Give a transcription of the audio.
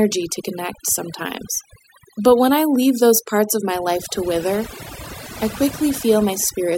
energy to connect sometimes. But when I leave those parts of my life to wither, I quickly feel my spirits